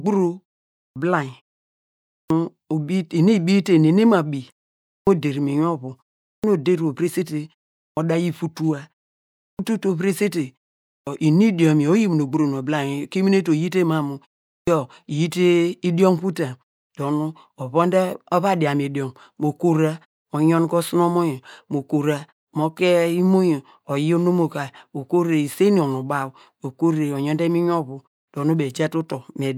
ogburo obilainy nu ubi, inu nu ibite nu inu nu imabi mor der mi inwin ovu nu oder te oviresete dor mo da yi vutua, ovutu te oviresete dor imi idion yor oyi minu ogburo nu obilainy, ekimine te mam mu oyor iyite idiom vutam dor nu ovun te ova dian nu idiom mo kora mo yon ke osinomo yor mo kora mo kie imo yor oyi onomo yor ka, okure isen yor nu baw, okore oyun de mi inwin ovu dor nu baw eja te utor me